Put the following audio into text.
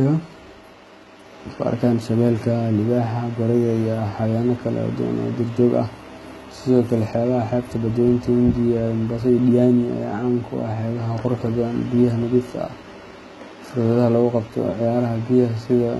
fursad ay ku arkaan shabeelka, libaaxa, gorayga, iyo xayawaanno kale oo badan oo duurjoog ah. Sidoo kale, xeebaha xeebta Badweynta Hindiya sida Mombasa iyo Diani ayaa caan ku ah xeebaha quruxda badan, biyaha nadiifta ah, iyo fursadaha lagu qabto ciyaaraha biyaha sida